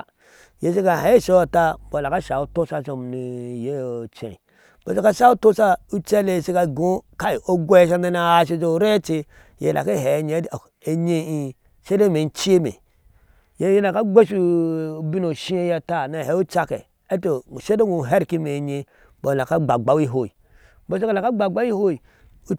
iye shi ga ahɛɛ ishɔmhɔɔ ata imbɔɔ duk ashai otɔsha com ni iyee ocei imbɔɔ shi ga ashai otosha weele shi ga ago, agwei e iye sha anɛnɛɛ a aishi je orɛce iye nika agweshi ubin ushii e iye ata ni ahɛhɛ ucake eti ushedei iŋo uhɛrkime enye imbɔɔ dik agbaw ihoi, imbɔɔ shi ga agbagbaw ihi